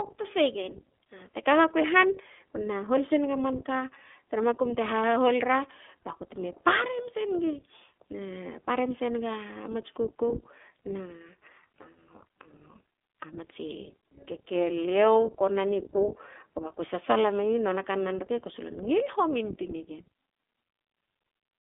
kto segen. Te kaga ku i han. na hol senga manka tra makum te hahal ra baku te me parem sengi parem senga mats kokou na matsi kekelio ko naniku kba kue sasala megin nona kannan rke kue solon ngil homin tui negen